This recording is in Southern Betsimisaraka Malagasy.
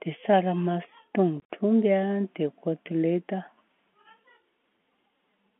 dia tsaramaso sy tongotr'omby an, dia kotileta.